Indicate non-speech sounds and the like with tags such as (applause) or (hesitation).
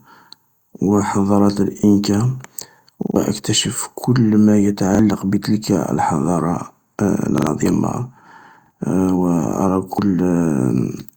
وحضارات الانكا، و اكتشف كل ما يتعلق بتلك الحضارة (hesitation) العظيمة. (hesitation) وارى كل (hesitation)